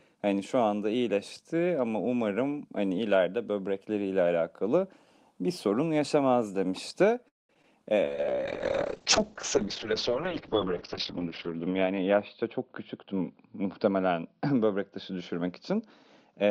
hani şu anda iyileşti ama umarım hani ileride böbrekleriyle alakalı bir sorun yaşamaz demişti. Ee, çok kısa bir süre sonra ilk böbrek taşımı düşürdüm. Yani yaşça çok küçüktüm muhtemelen böbrek taşı düşürmek için. Ee,